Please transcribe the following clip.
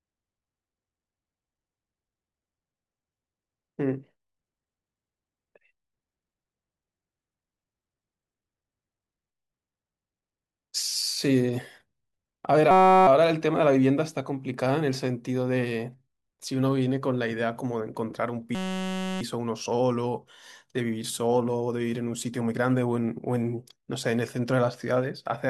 mm. Sí. A ver, ahora el tema de la vivienda está complicado en el sentido de si uno viene con la idea como de encontrar un piso uno solo, de vivir solo, o de vivir en un sitio muy grande o en, o en, no sé, en el centro de las ciudades. Hace